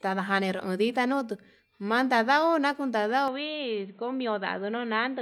tadajaniro uun ditá nutu mandadao nakuna ndau ndovii kondio nda'u natuña